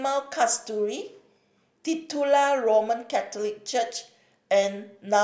Limau Kasturi Titular Roman Catholic Church and